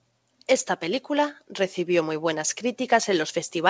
Esta película recibió muy buenas críticas en los festivales